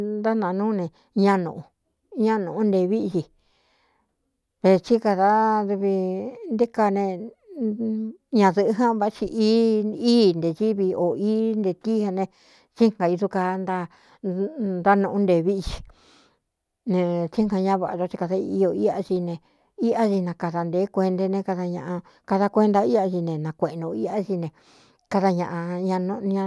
ntánaa núu ne ñá nūꞌu nte víꞌxi ve tí kadā dvi nté kaa ne ñadɨ̄ꞌɨ ján vá ti íi ntē ɨvi ō ī nte tí ja ne tsín ka idu kaa antánūꞌu nte viꞌxi ne tsínja ñá vaꞌa nto ti kāda ío íꞌa í ne iꞌá di na kada ntēé kuenta né kada ñaꞌa kada kuenta íꞌa i ne nakueꞌnū iꞌá í ne kada ñaꞌa ñña